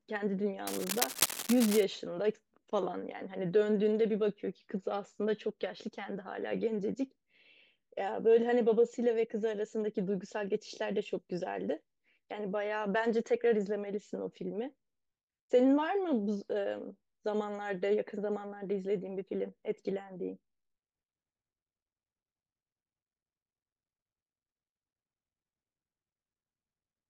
kendi dünyamızda 100 yaşında falan yani hani döndüğünde bir bakıyor ki kızı aslında çok yaşlı kendi hala gencecik. Ya böyle hani babasıyla ve kızı arasındaki duygusal geçişler de çok güzeldi. Yani bayağı bence tekrar izlemelisin o filmi. Senin var mı bu e, zamanlarda, yakın zamanlarda izlediğin bir film, etkilendiğin?